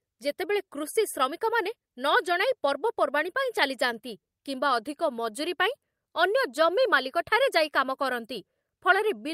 ଯେତେବେଳେ କୃଷି ଶ୍ରମିକମାନେ ନ ଜଣାଇ ପର୍ବପର୍ବାଣୀ ପାଇଁ ଚାଲିଯାଆନ୍ତି, କିମ୍ବା ଅଧିକ ମଜୁରୀ ପାଇଁ ଅନ୍ୟ ଜମି ମାଲିକଠାରେ ଯାଇ କାମ କରନ୍ତି। ଫଳରେ